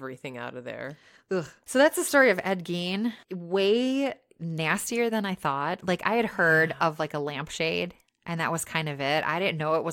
everything out of there. Ugh. So that's the story of Ed Gein. Way nastier than I thought. Like I had heard of like a lampshade and that was kind of it. I didn't know it was